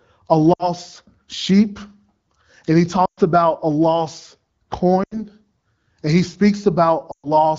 a lost sheep, and he talks about a lost coin, and he speaks about a lost